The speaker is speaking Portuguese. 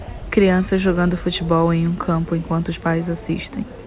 Crianças jogando futebol em um campo enquanto os pais assistem.